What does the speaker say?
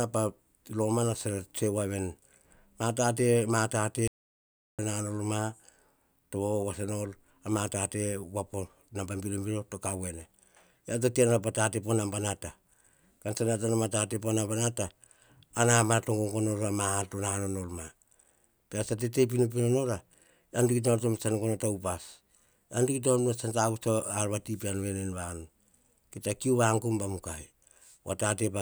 pa romana, tsara tsoe voa veni. Mate, mate, nanao nor ma, to vava voasanor a matate voa po naba birobiro to kav voer. Eara to tenora po tate po naba nata. Ke an tsa nata nom a tate pa naba nata. Nabana to gogono nor a ma ar to nanao nor ma. Ke ara tsa tete pinopino nora, ean to kita onoto nom tsan tavuts a ar vati pean en vanu kita kiu vagum va mukai. Pova tate pa